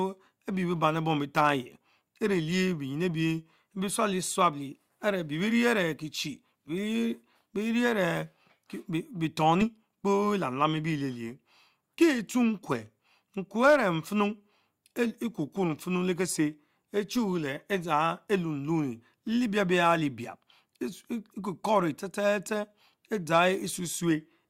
ebich bebanebom behtarrh yeu, ehe-lich benyin ebie bee tswalie tswalie, bee bienie are kitaine- biebee me arch betonnie koon elam lam ebieleh lién. Kie etshue- nkwe, nkwen arch mfenku; Ekukuchr fehon le kesé etchu leh edzan elutunnie ler Ciebiabia lebiab, ekukhorie tse tse tse, edza ehhe etshutshme